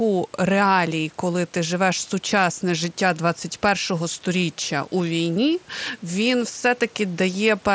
реалії реалії, коли ти живеш сучасне життя 21-го сторіччя у війні, він все-таки дає